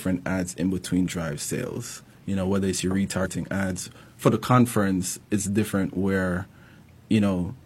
different ads in between drive sales. You know, whether it's your retargeting ads for the conference, it's different where, you know,